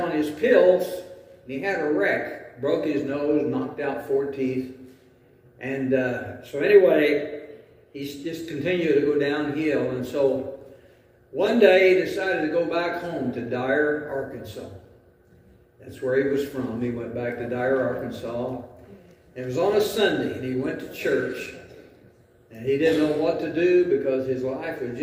on his pills, and he had a wreck, broke his nose, knocked out four teeth. And uh, so anyway, he just continued to go downhill. And so one day he decided to go back home to Dyer, Arkansas. That's where he was from. He went back to Dyer, Arkansas. It was on a Sunday, and he went to church, and he didn't know what to do because his life was